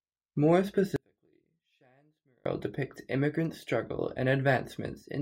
More specifically, mural depicts immigrants' struggle and advancement in